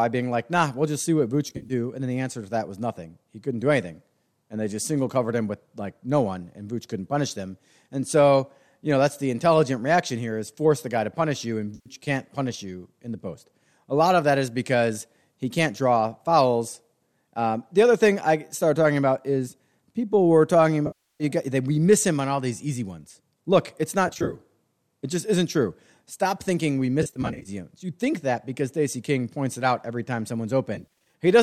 by being like, nah, we'll just see what Vooch can do. And then the answer to that was nothing. He couldn't do anything. And they just single covered him with like no one, and Vooch couldn't punish them. And so, you know, that's the intelligent reaction here is force the guy to punish you, and Vooch can't punish you in the post. A lot of that is because he can't draw fouls um, the other thing I started talking about is people were talking about, you got, they, we miss him on all these easy ones. Look, it's not true. It just isn't true. Stop thinking we miss him on easy ones. You think that because Stacey King points it out every time someone's open. He